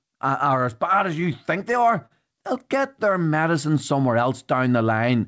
uh, or as bad as you think they are, They'll get their medicine somewhere else down the line